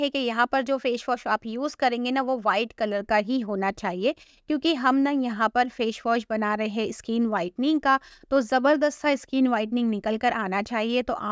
है कि यहाँ पर जो फेस वॉश आप यूज़ करेंगे ना वो वाइट कलर का ही होना चाहिए क्योंकि हम ना यहाँ पर फेस वॉश बना रहे हैं स्किन वाइटनिंग का तो ज़बरदस्त सा स्किन वाइटनिंग निकल कर आना चाहिए तो